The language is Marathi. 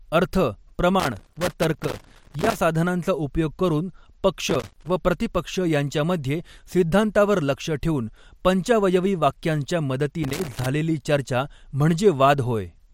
अर्थ प्रमाण व तर्क या साधनांचा उपयोग करून पक्ष व प्रतिपक्ष यांच्यामध्ये सिद्धान्तावर लक्ष ठेवून पञ्चावयवी वाक्यांच्या मदतीने झालेली चर्चा म्हणजे वाद होय.